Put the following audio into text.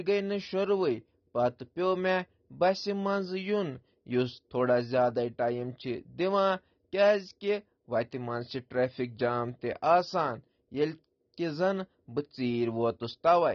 مےٚ گوٚو ژیٖر۔